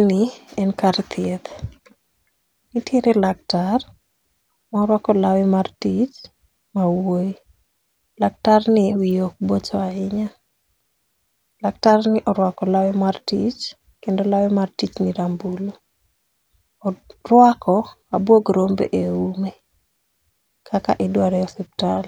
ni en kar thieth. Nitiere laktar morwako lawe mar tich ma wuoyi. Laktar ni wiye ok bocho ahinya ,laktar ni orwako lawe mar tich kendo lawe mar tich ni rambulu. Orwako abuog rombe e ume kaka idware e osiptal